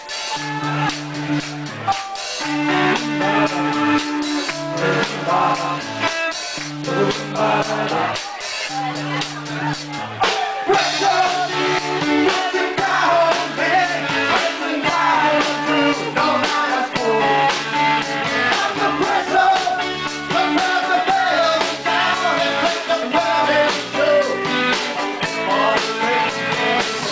Bye.